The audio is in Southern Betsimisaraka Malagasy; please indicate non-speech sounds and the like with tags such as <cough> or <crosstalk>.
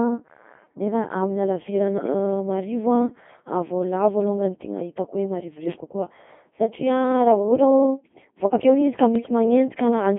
nefa amin'ny halavirana marivo a: <hesitation> voalavo alongany tegna hitako hoe marivorivo kokoa, satria raha vao ohatra ho voaka akeo izy ka misy magnenjika na